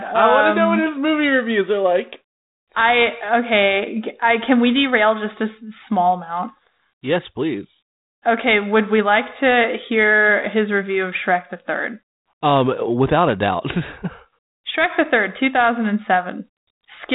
Um, I want to know what um, his movie reviews are like. I okay. I can we derail just a s- small amount? Yes, please. Okay, would we like to hear his review of Shrek the Third? Um, without a doubt. Shrek the Third, two thousand and seven. Skip